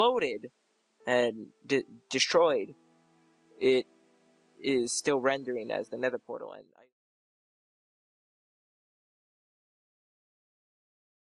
exploded and de- destroyed, it is still rendering as the nether portal, and items sent from this end will still go through that portal.